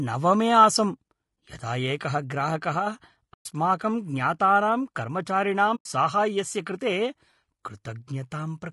नवमे आसम् यदा एकः ग्राहकः अस्माकं ज्ञातानां कर्मचारिणां साहाय्यस्य कृते कृतज्ञतां